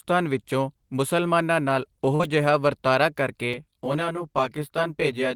ਵਿੱਚੋਂ ਮੁਸਲਮਾਨਾਂ ਨਾਲ ਉਹੋ ਜਿਹਾ ਵਰਤਾਰਾ ਕਰਕੇ ਉਨ੍ਹਾਂ ਨੂੰ ਪਾਕਿਸਤਾਨ ਭੇਜਿਆ ਜਾ